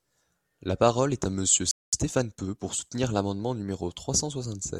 La parole est à Monsieur Stéphane Peu, pour soutenir l’amendement numéro trois cent soixante-seize.